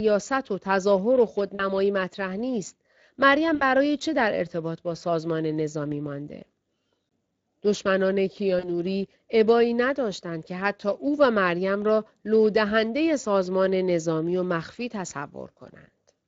ریاست و تظاهر و خودنمایی مطرح نیست مریم برای چه در ارتباط با سازمان نظامی مانده؟ دشمنان کیانوری ابایی نداشتند که حتی او و مریم را لودهنده سازمان نظامی و مخفی تصور کنند.